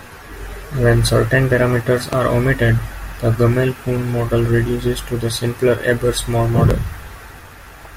When certain parameters are omitted, the Gummel-Poon model reduces to the simpler Ebers-Moll model.